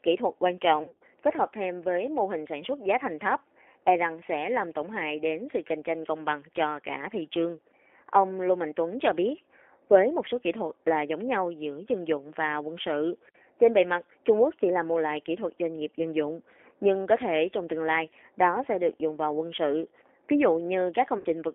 kỹ thuật quan trọng, kết hợp thêm với mô hình sản xuất giá thành thấp, e rằng sẽ làm tổn hại đến sự cạnh tranh công bằng cho cả thị trường. Ông Lô Mạnh Tuấn cho biết, với một số kỹ thuật là giống nhau giữa dân dụng và quân sự. Trên bề mặt, Trung Quốc chỉ là mua lại kỹ thuật doanh nghiệp dân dụng, nhưng có thể trong tương lai đó sẽ được dùng vào quân sự. Ví dụ như các công trình vật